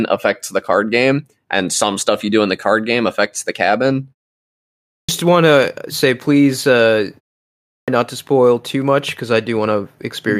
affects the card game and some stuff you do in the card game affects the cabin just want to say please uh not to spoil too much because i do want to experience